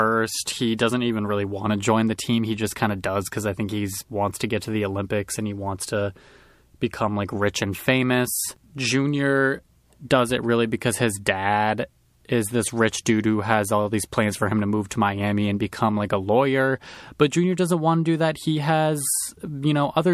first. He doesn't even really want to join the team. He just kind of does because I think he wants to get to the Olympics and he wants to become like rich and famous. Junior does it really because his dad is this rich dude who has all these plans for him to move to Miami and become like a lawyer. But Junior doesn't want to do that. He has, you know, other